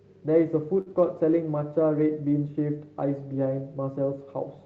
there is a food court selling Matcha Red Bean Shaved Ice behind Marcel's house